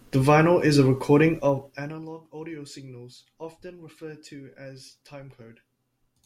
The vinyl is a recording of analog audio signals often referred to as timecode.